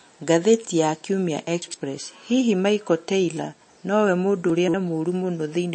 (Ngathĩti ya Kiumia Express )Hihi Michael Taylor Nowe 'Mũndũ Ũrĩa Mũũru Mũno' Thĩinĩ